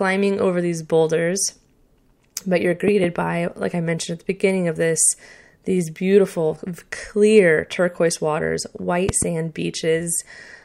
climbing over these boulders, but you're greeted by, like I mentioned at the beginning of this, these beautiful, clear turquoise waters, white sand beaches.